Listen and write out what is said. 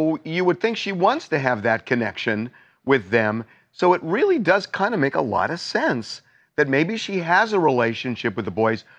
you would think she wants to have that connection with them. So it really does kind of make a lot of sense that maybe she has a relationship with the boys,